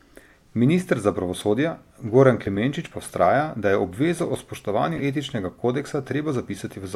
Minister za pravosodje Goran Klemenčič pa vztraja, da je obvezo o spoštovanju etičnega kodeksa treba zapisati v